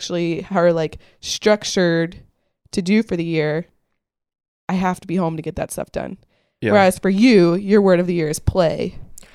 actually are like structured to do for the year, I have to be home to get that stuff done. Yeah. Whereas for you, your word of the year is play.